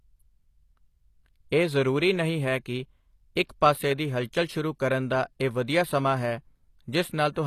ਇਹ ਜ਼ਰੂਰੀ ਨਹੀਂ ਹੈ ਕਿ ਇੱਕ ਪਾਸੇ ਦੀ ਹਲਚਲ ਸ਼ੁਰੂ ਕਰਨ ਦਾ ਇਹ ਵਧੀਆ ਸਮਾਂ ਹੈ ਜਿਸ ਨਾਲ